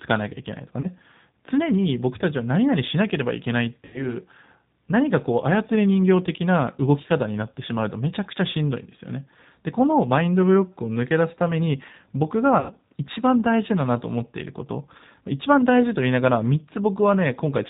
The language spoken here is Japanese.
就かなきゃいけないとかね。常に僕たちは何々しなければいけないってう、何かこう操り人形的な動き方になってしまうとめちゃくちゃしんどいんですよね。で、このマインドブロックを抜け出すために、僕が一番大事だなと思っていること、一番大事と言いながら3つ僕はね、今回ち